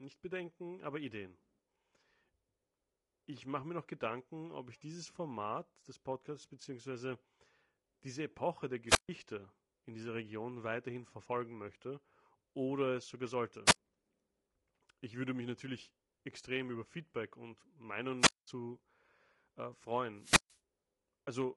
nicht Bedenken, aber Ideen. Ich mache mir noch Gedanken, ob ich dieses Format des Podcasts bzw. diese Epoche der Geschichte in dieser Region weiterhin verfolgen möchte oder es sogar sollte. Ich würde mich natürlich extrem über Feedback und Meinungen dazu äh, freuen also